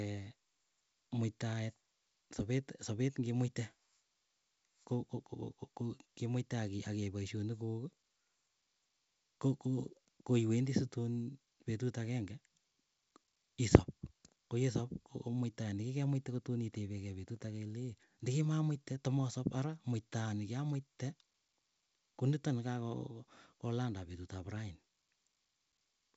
muitaet sapet sapet ngimuite ko ko ko ngimuite akiyai poisyonik kuuk koko koiwendi situn petut ageng'e isop koyesop komuitaet nekikemuite kotun itepekei ile ii ndekimamuite tamasop araa muitaani kiamuite konito nekakoo kolandaa petut ap raiin